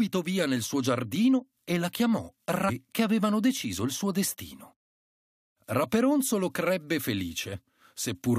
via nel suo giardino e la chiamò fiori che avevano deciso il suo destino. Raperonzolo crebbe felice, seppur